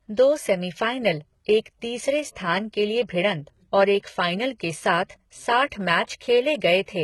दो सेमीफ़ाइनल, एक तीसरे स्थान के लिए भिड़ंत और एक फाइनल के साथ साठ मैच खेले गए थे।